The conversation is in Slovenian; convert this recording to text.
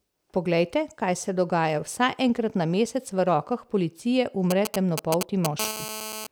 Poglejte, kaj se dogaja, vsaj enkrat na mesec v rokah policije umre temnopolti moški.